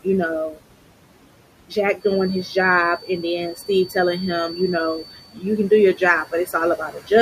you know, Jack doing his job and then Steve telling him, you know, you can do your job, but it's all about a